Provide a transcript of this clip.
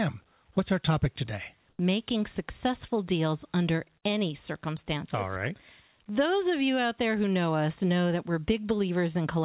Pam, what's our topic today? Making successful deals under any circumstances. All right. Those of you out there who know us know that we're big believers in